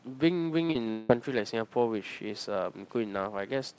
bring bring in a country like Singapore which is um good enough I guess